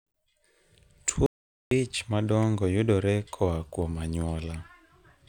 Tuwo ich madongo yudore koa kuom anyuola .